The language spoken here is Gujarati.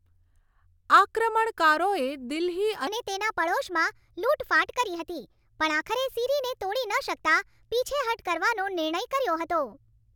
આક્રમણકારોએ દિલ્હી અને તેના પડોશમાં લૂંટફાટ કરી હતી પણ આખરે સિરીને તોડી ન શકતાં પીછેહઠ કરવાનો નિર્ણય કર્યો હતો.